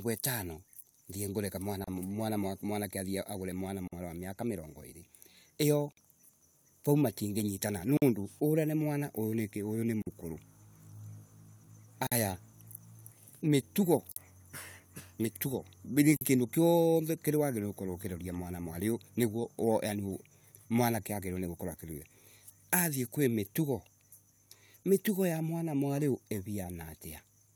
itano, thii ngure kamwanamwanamwanake athii agure mwanamwari wa miaka mirongoiri. Iyo matinginyitana niundu, uria ni mwana, huyu ni ki uyu ni mukuru. Aya. mitugo, mitugooo gwi kindu kiothe kiria wagirire gukorwa ukiroria mwanamwari huyu niguo oyaani mwanake agirire gukorwa akiroria. Athii kwi mitugo. Mitugo ya mwanamwari huyo irana atia